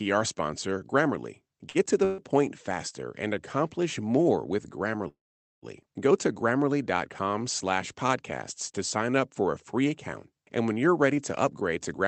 NPR sponsor Grammarly. Get to the point faster and accomplish more with Grammarly. Go to grammarly.com slash podcasts to sign up for a free account. And when you're ready to upgrade to